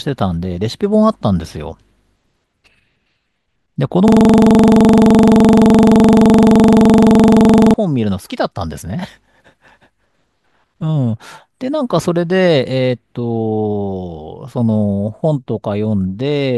してたんで、レシピ本あったんですよ。で、子供本見るの好きだったんですね。うん。で、なんかそれで、えーっと、その本とか読んで、